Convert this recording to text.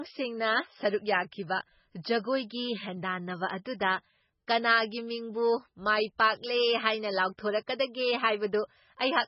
ꯑꯉꯥꯡꯁꯤꯡꯅ ꯁꯔꯨꯛ ꯌꯥꯈꯤꯕ ꯖꯒꯣꯏꯒꯤ ꯍꯦꯟꯗꯥꯟꯅꯕ ꯑꯗꯨꯗ ꯀꯅꯥꯒꯤ ꯃꯤꯡꯕꯨ ꯃꯥꯏꯄꯥꯛꯂꯦ ꯍꯥꯏꯅ ꯂꯥꯎꯊꯣꯔꯛꯀꯗꯒꯦ ꯍꯥꯏꯕꯗꯨ ꯑꯩꯍꯥꯛ